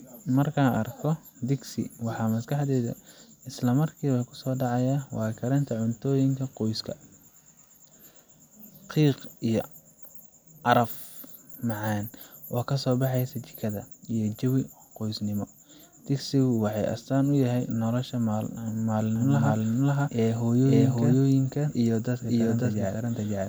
Marka aan arko digsiga waxa maskaxdayda isla markiiba ku soo dhacaya waa karinta cuntooyinka qoyska, qiiq iyo caraf macaan oo ka soo baxaya jikada, iyo jawi qoysnimo. digsiga waxay astaan u tahay nolosha maalinlaha ah ee hooyooyinka iyo dadka karinta jecel